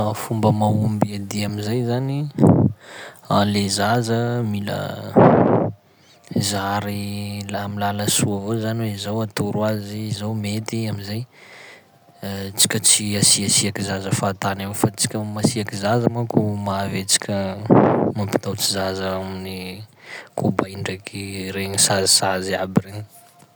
Fomba mahomby hiadia am'zay zany: le zaza mila zary la amy lala soa avao zany hoe zao atoro azy, zao mety am'zay tsika tsy hasiasiaka zaza fahatany agny fa tsika masiaky zaza manko mahavy antsika mampitahotsy zaza amin'ny kobay ndraiky regny sazisazy aby regny.